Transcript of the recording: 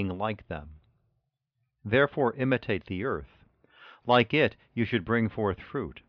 like them. Therefore, imitate the earth. Like it, you should bring forth fruit.